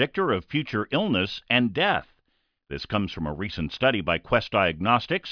predictor of future illness and death. This comes from a recent study by Quest Diagnostics